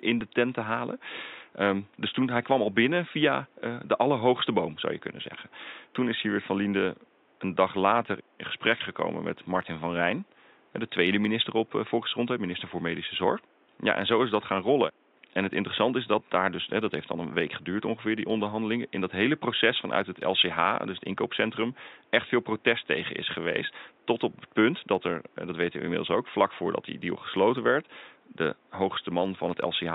in de tent te halen. Ehm, dus toen hij kwam al binnen via eh, de allerhoogste boom, zou je kunnen zeggen. Toen is Siewert van Linde een dag later in gesprek gekomen met Martin van Rijn, de tweede minister op eh, Volksgezondheid, minister voor Medische Zorg. Ja, en zo is dat gaan rollen. En het interessante is dat daar dus, dat heeft dan een week geduurd ongeveer, die onderhandelingen. In dat hele proces vanuit het LCH, dus het inkoopcentrum, echt veel protest tegen is geweest. Tot op het punt dat er, dat weten we inmiddels ook, vlak voordat die deal gesloten werd, de hoogste man van het LCH,